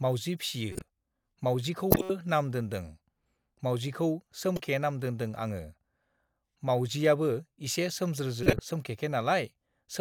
माउजि फिसियो । माउजिखौबो नाम दोनदों, माउजिखौ सोमखे नाम दोनदों आङो । माउियाबो इसे सोमज्रोज्रो सोमखेखे नालाय